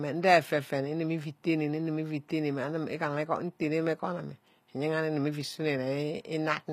nde afere-ferene nnimivi taneme. ninmivi-taneme. igame igon. nikume iuu tanneme ukumo îuuˈsunome inad nne